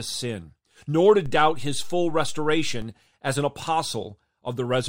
sin, nor to doubt his full restoration as an apostle of the